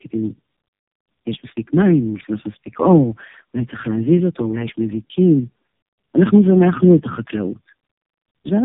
אם יש מספיק מים, נכנס מספיק אור, אולי צריך להזיז אותו, אולי יש מזיקים. אנחנו זנחנו את החקלאות.